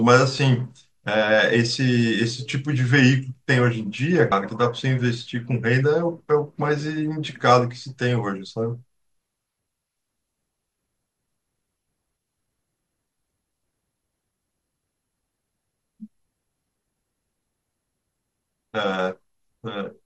mas assim, é, esse esse tipo de veículo que tem hoje em dia, cara, que dá para você investir com renda é o, é o mais indicado que se tem hoje, sabe? É, é,